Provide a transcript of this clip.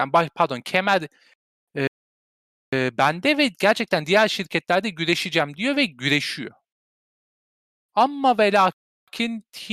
Yani pardon kemer e, bende ve gerçekten diğer şirketlerde güreşeceğim diyor ve güreşiyor. Ama ve lakin